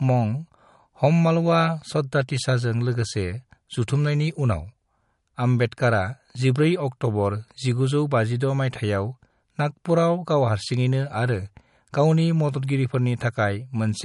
monk हम्मालवा सद्दातिसाजों लोगोसे जथुमनायनि उनाव, आम्बेडकरआ 14 अक्टबर 1956 मायथाइयाव नागपुरआव गावहारसिङैनि आरो गावनि मददगिरिफोरनि थाखाय मोनसे